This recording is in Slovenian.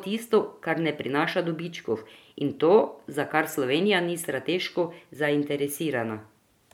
tisto, kar ne prinaša dobičkov, in to, za kar Slovenija ni strateško zainteresirana.